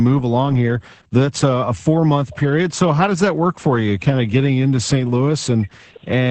move along here. That's uh, a, a four month period. So, how does that work for you, kind of getting into St. Louis and,